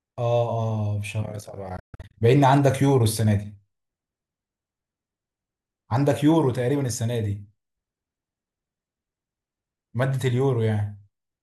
اه اه في شهر 7 عادي باين عندك يورو السنه دي عندك يورو تقريبا السنه دي ماده اليورو يعني